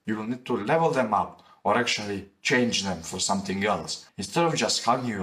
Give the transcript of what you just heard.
you will need to level them up or actually change them for something else. Instead of just hugging